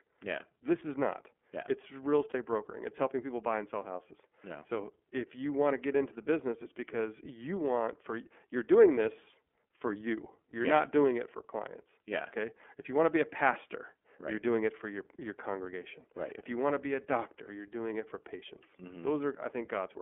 Yeah. This is not. Yeah. It's real estate brokering. It's helping people buy and sell houses. Yeah. So if you want to get into the business, it's because you want for you're doing this for you. You're yeah. not doing it for clients. Yeah. Okay. If you want to be a pastor, right. you're doing it for your your congregation. Right. If you want to be a doctor, you're doing it for patients. Mm-hmm. Those are, I think, God's